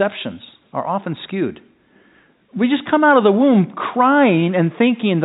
perceptions are often skewed. We just come out of the womb crying and thinking